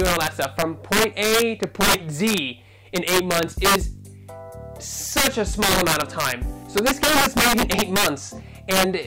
doing all that stuff from point A to point Z in eight months is such a small amount of time. So this game was made in eight months and